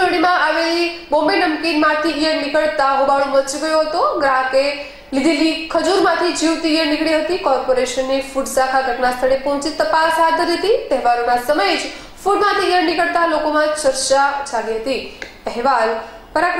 કોલોનીમાં આવેલી બોમ્બે નમકીનમાંથી ઈયર નીકળતા હોબાળો મચી ગયો હતો ગ્રાહકે લીધેલી ખજૂરમાંથી જીવતી ઈયળ નીકળી હતી કોર્પોરેશનની ફૂડ શાખા ઘટના સ્થળે પહોંચી તપાસ હાથ ધરી હતી તહેવારોના સમયે જ ફૂડમાંથી ઈયર નીકળતા લોકોમાં ચર્ચા જાગી હતી અહેવાલ